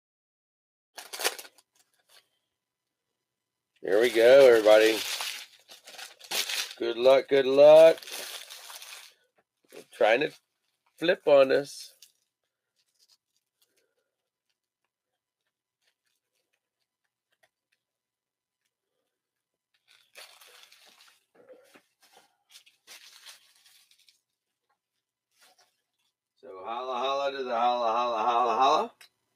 Here we go, everybody. Good luck, good luck. I'm trying to flip on us.